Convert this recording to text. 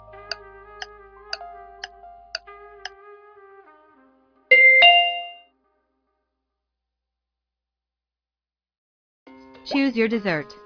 Choose your dessert.